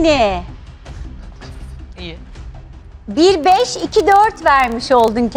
gelini. İyi. 1 5 2 4 vermiş oldun